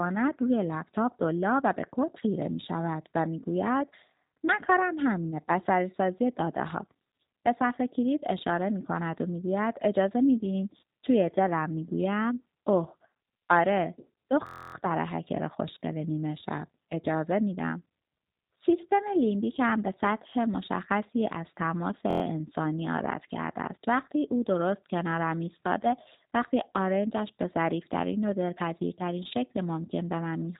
تواند روی لپتاپ دلا و به کد خیره می شود و میگوید گوید من کارم همینه بسری سازی داده ها. به صفحه کلید اشاره می کند و میگوید اجازه میدین توی دلم می گویم اوه آره دختر هکر خوشگل نیمه شب اجازه میدم سیستم لیمبیک هم به سطح مشخصی از تماس انسانی عادت کرده است. وقتی او درست کنارم ایستاده، وقتی آرنجش به ظریفترین و دلپذیرترین شکل ممکن به من